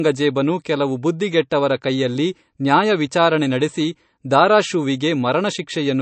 ಔರಂಗಜೇಬನು ಕೆಲವು ಬುದ್ಧಿಗೆಟ್ಟವರ ಕೈಯಲ್ಲಿ ನ್ಯಾಯ ವಿಚಾರಣೆ ನಡೆಸಿ ದಾರಾಷೂವಿಗೆ ಮರಣಶಿಕ್ಷೆಯನ್ನು